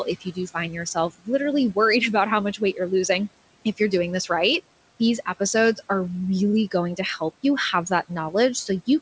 if you do find yourself literally worried about how much weight you're losing, if you're doing this right, these episodes are really going to help you have that knowledge so you